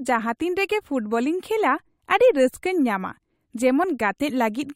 ᱡᱟᱦᱟᱛᱤᱱ ᱨᱮᱜᱮ ᱯᱷᱩᱴᱵᱚᱞᱤᱧ ᱠᱷᱮᱞᱟ, ᱟᱹᱰᱤ ᱨᱟᱹᱥᱠᱟᱹᱧ ᱧᱟᱢᱟ ᱾ ᱡᱮᱢᱚᱱ ᱜᱟᱛᱮᱜ ᱞᱟᱹᱜᱤᱫ